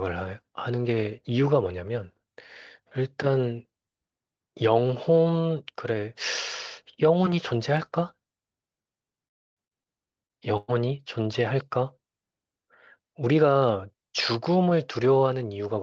하, 하는 게 이유가 뭐냐면, 일단, 영혼, 그래, 영혼이 존재할까? 영혼이 존재할까? 우리가 죽음을 두려워하는 이유가